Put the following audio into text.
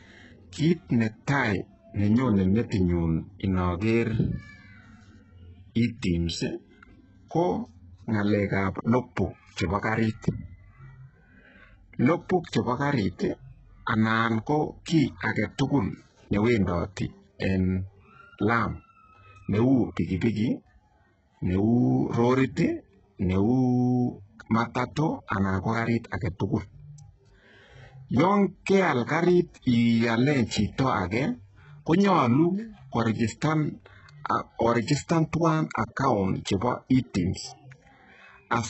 Kit netai nenyonei metinyu noger ITEMS, ko ng'alekab log book chebo karit. Log book chebo karit anan ko kiy age tugul newendoti eng lam neu pikipiki neu lorit neu matatu ana ko karit age tugul. Yon keal karit iale chito age kponyolu oregistern tuwai account chebo ITEMS